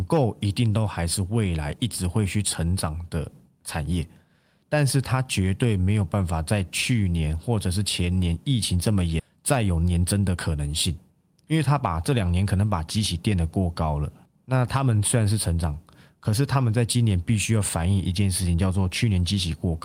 购一定都还是未来一直会去成长的产业，但是它绝对没有办法在去年或者是前年疫情这么严再有年增的可能性，因为它把这两年可能把机器垫得过高了。那他们虽然是成长，可是他们在今年必须要反映一件事情，叫做去年机器过